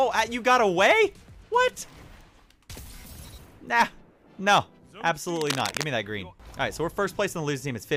uh, you got away? What? Nah. No. Absolutely not. Give me that green. All right, so we're first place in the losing team. It's